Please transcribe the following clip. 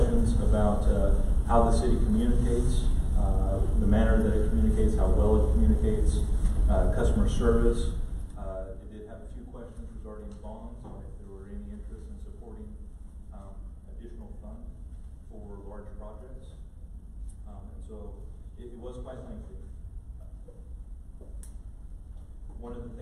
questions about uh, how the city communicates, uh, the manner that it communicates, how well it communicates, uh, customer service. Uh, they did have a few questions regarding bonds if there were any interest in supporting um, additional funds for large projects. Um, and so it, it was quite lengthy. One of the